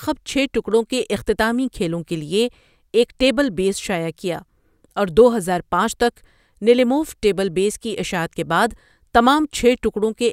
چھ ٹکڑوں کے اختتامی کھیلوں کے لیے ایک ٹیبل بیس شائع کیا، اور دو ہزار پانچ تک نلیموف ٹیبل بیس کی اشاعت کے بعد تمام چھ ٹکڑوں کے